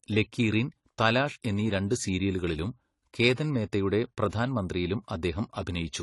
ലക്കീറീൻ, തലാഷ് എന്നീ രണ്ട് സീരിയലുകളിലും, കേതൻ മേത്തയുടെ പ്രധാൻ മന്ത്രിയിലും അദ്ദേഹം അഭിനയിച്ചു.